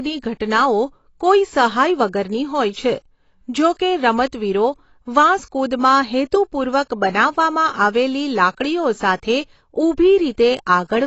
ઘટનાઓ કોઈ સહાય વગરની હોય છે, જોકે રમતવીરો વાંસ કુદમાં હેતુપૂર્વક બનાવવામાં આવેલી લાકડીઓ સાથે ઊભી રીતે આગળ